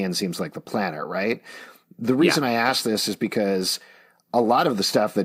seems like the planner, right? The reason yeah. I ask this is because a lot of the stuff that